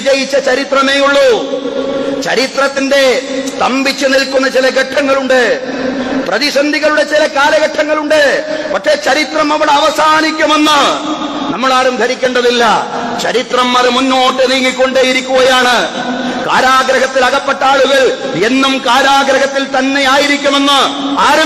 വിജയിച്ച ചരിത്രമേ ഉള്ളൂ ചരിത്രത്തിന്റെ സ്തംഭിച്ചു നിൽക്കുന്ന ചില ഘട്ടങ്ങളുണ്ട് പ്രതിസന്ധികളുടെ ചില കാലഘട്ടങ്ങളുണ്ട് പക്ഷേ ചരിത്രം അവിടെ അവസാനിക്കുമെന്ന് നമ്മൾ ആരും ധരിക്കേണ്ടതില്ല ചരിത്രം അത് മുന്നോട്ട് നീങ്ങിക്കൊണ്ടേയിരിക്കുകയാണ് കാരാഗ്രഹത്തിൽ അകപ്പെട്ട ആളുകൾ എന്നും കാരാഗ്രഹത്തിൽ തന്നെ ആയിരിക്കുമെന്ന് ആരും